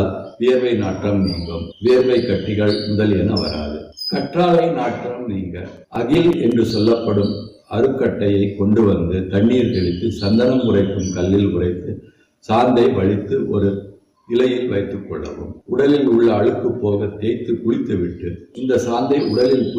வியர்வை நாற்றம் நீங்கும் வியர்வை கட்டிகள் முதல் என வராது கற்றாழை நாற்றம் நீங்க அகில் என்று சொல்லப்படும் அருக்கட்டையை கொண்டு வந்து தண்ணீர் தெளித்து சந்தனம் உரைக்கும் கல்லில் உரைத்து சாந்தை வலித்து ஒரு இலையில் வைத்துக் கொள்ளவும் உடலில் உள்ள அழுக்கு போக தேய்த்து குளித்துவிட்டு இந்த சாந்தை உடலில்